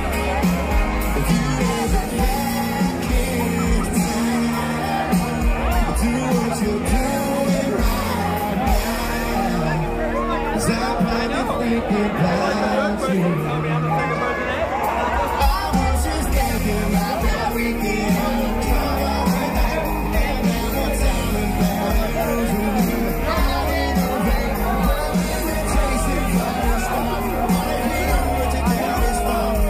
Amen.